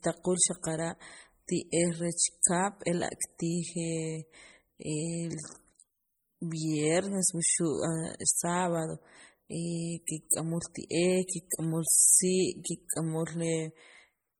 kiktaquul xaqara' ti'ej re chikap ela' kitij e he viernes wuxu' sábado, y kik'amuul ti'ej kik'amuul sii', kik'amuul he